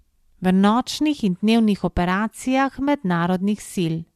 V nočnih in dnevnih operacijah mednarodnih sil.